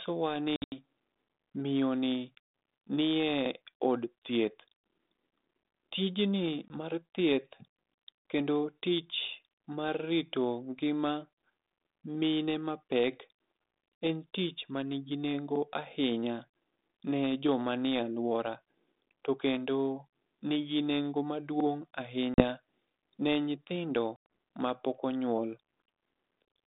wa ni miyo ni, nie od thieth. Tijni mar thieth, kendo tich mar rito ngima, mine mapek, en tich manigi nengo ahinya, ne joma nie alwora. To kendo nigi nengo maduong' ahinya ne nyithindo ma pok onyuol.